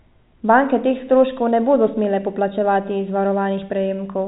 Banke teh stroškov ne bodo smele poplačevati iz varovanih prejemkov.